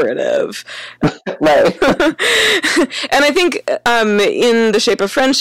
collaborative right and i think um, in the shape of friendship